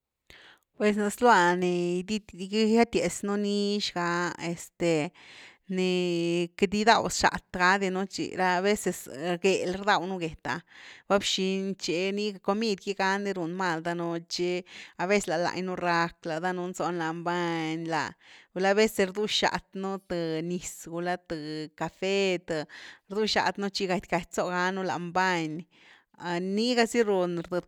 Pues na zlua ni gidutiaz nú bnix ga’a este ni queity gidaw xath ga di nú tchi, a veces gél rdaw nú gét’a va bxiny tchi ni comid gagui ni run mal danuun tchi a veces la lany nú rqack la danunú zonu lan bañ la, gulá aveces rdu xath nú th niz, gulá th café th rdu xath nú tchi gaty gaty zonu lan bañ, niga zi run rdëdcka